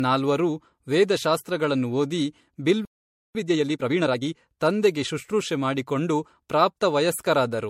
ನಾಲ್ವರೂ ವೇದಶಾಸ್ತ್ರಗಳನ್ನು ಓದಿ ಬಿಲ್ವಿದ್ಯೆಯಲ್ಲಿ ಪ್ರವೀಣರಾಗಿ ತಂದೆಗೆ ಶುಶ್ರೂಷೆ ಮಾಡಿಕೊಂಡು ಪ್ರಾಪ್ತವಯಸ್ಕರಾದರು